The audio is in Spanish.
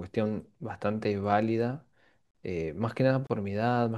cuestión bastante válida, eh, más que nada por mi edad, más